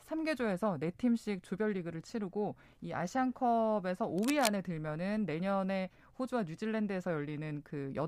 3개조에서 4팀씩 조별리그를 치르고 이 아시안컵에서 5위 안에 들면은 내년에 호주와 뉴질랜드에서 열리는 그 여자